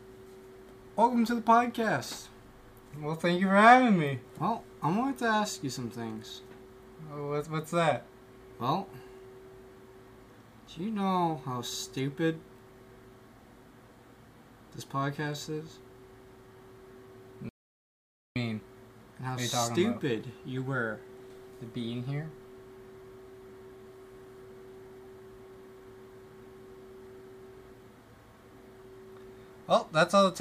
Welcome to the podcast. Well, thank you for having me. Well, I wanted to ask you some things. what's, what's that? Well, do you know how stupid this podcast is? No. mean? how you stupid about? you were. To be in here? Well, oh, that's all the